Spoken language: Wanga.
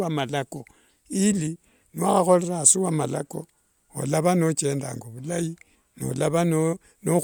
wa malako ili niwakhakhirera asii wamalako olavanochendanga vulai olava